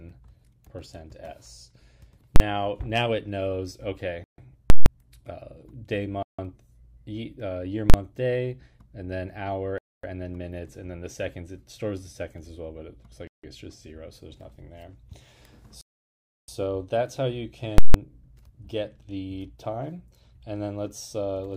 percent %s. Now, now it knows, okay, uh, day, month, uh, year, month, day, and then hour, and then minutes, and then the seconds. It stores the seconds as well, but it looks like it's just zero, so there's nothing there. So that's how you can get the time. And then let's, uh, let's